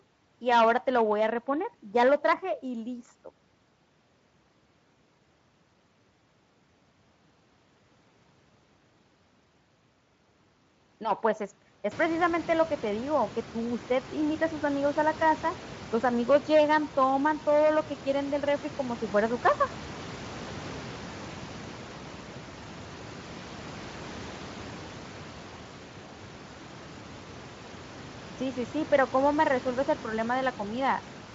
y ahora te lo voy a reponer. Ya lo traje y listo. No, pues es, es precisamente lo que te digo, que tú, usted invita a sus amigos a la casa, los amigos llegan, toman todo lo que quieren del refri como si fuera su casa. Sí, sí, sí, pero ¿cómo me resuelves el problema de la comida?